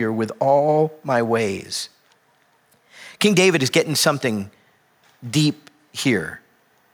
with all my ways. King David is getting something deep here